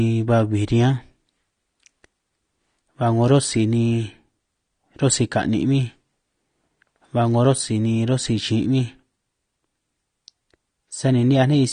ba bij riñanj, ba 'ngo rosi ni rosi ka'nin' bin, ba 'ngo rosi ni rosi lli' bin, sani ni'hiaj ne'